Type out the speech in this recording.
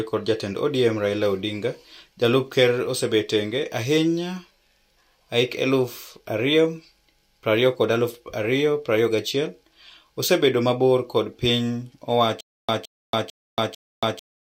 kod jatend ODM Raila Odinga, jalup ker osebet tenge. Ahiny ahik eluf ario prario kod eluf ario prario gachiel. Osebedo mabor kod piny owacho